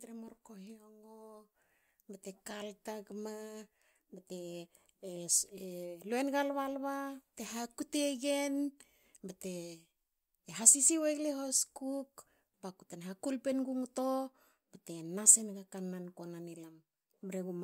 tre murkohiongo bte kalta gma. bte lue nga lbalba bte hakute gen. bte hasisi wegli hoskuk bakutna ha kulpu engu ngto bte nas enga kannan ko nan ilam bre gu